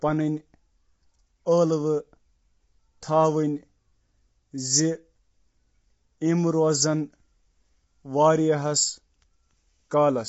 دوٗر تہٕ